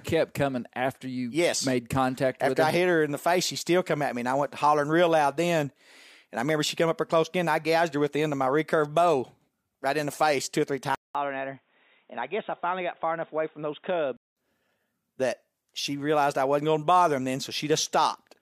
kept coming after you. Yes. made contact. After I hit her in the face, she still come at me, and I went hollering real loud then. And I remember she come up her close again. I gouged her with the end of my recurve bow right in the face two or three times, hollering at her. And I guess I finally got far enough away from those cubs that she realized I wasn't going to bother them then, so she just stopped.